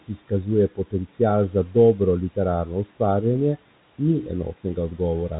izkazuje potencial za dobro literarno ustvarjanje, ni enotnega odgovora.